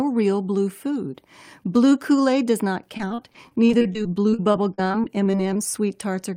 real blue food. Blue Kool-Aid does not count, neither do blue bubble gum, M&M's, sweet tarts, or